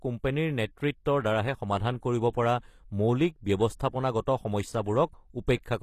কোম্পানীৰ নেতৃত্বৰ দ্বাৰা হে সমাধান কৰিব পৰা মৌলিক ব্যৱস্থাপনাগত সমস্যাবোৰক উপেক্ষা